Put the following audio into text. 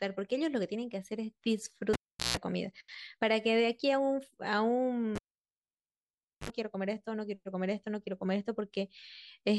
porque ellos lo que tienen que hacer es disfrutar comida, para que de aquí a un, a un, quiero comer esto, no quiero comer esto, no quiero comer esto, porque